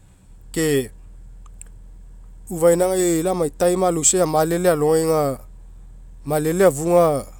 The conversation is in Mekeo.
Ke ufainagai lai emai time aloisai amalele alogai aga malele afuga